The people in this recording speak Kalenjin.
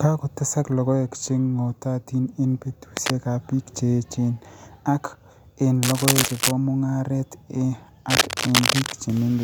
Kagotesak logoek che ng'ootaatiin eng' peetuusyegap piik che eecheen, ak eng' logoek che po mung'aaret ,ak eng' piik che